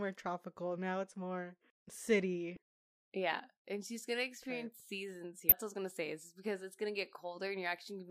tropical, now it's more city. Yeah, and she's gonna experience seasons here. That's what I was gonna say. Is because it's gonna get colder, and you're actually